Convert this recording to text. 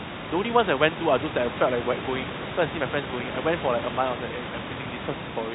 the only ones I went to are those that I felt like going because I see my friends going I went for like a month I was like eh I'm quitting this cause it's boring